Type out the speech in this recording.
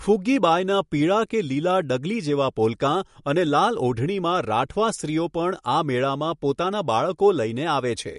ફૂગ્ગી બાયના પીળા કે લીલા ડગલી જેવા પોલકાં અને લાલ ઓઢણીમાં રાઠવા સ્ત્રીઓ પણ આ મેળામાં પોતાનાં બાળકો લઈને આવે છે.